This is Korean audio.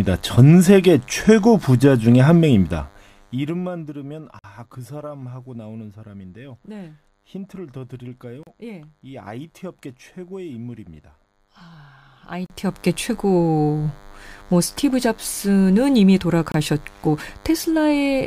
전 세계 최고 부자 중에 한 명입니다. 이름만 들으면 아, 그 사람 하고 나오는 사람인데요. 네. 힌트를 더 드릴까요? 예. 이 IT 업계 최고의 인물입니다. 아, IT 업계 최고. 뭐 스티브 잡스는 이미 돌아가셨고 테슬라의